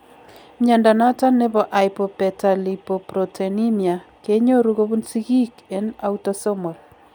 Mnyondo noton nebo Hypobetalipoproteinemia ke nyoru kobun sigiik en autosomal